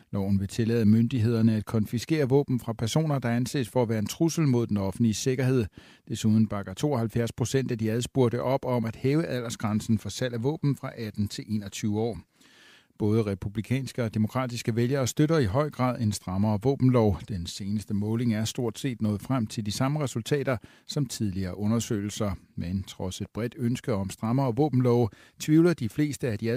Loven vil tillade myndighederne at konfiskere våben fra personer, der anses for at være en trussel mod den offentlige sikkerhed. Desuden bakker 72 procent af de adspurgte op om at hæve aldersgrænsen for salg af våben fra 18 til 21 år. Både republikanske og demokratiske vælgere støtter i høj grad en strammere våbenlov. Den seneste måling er stort set nået frem til de samme resultater som tidligere undersøgelser. Men trods et bredt ønske om strammere våbenlov, tvivler de fleste af de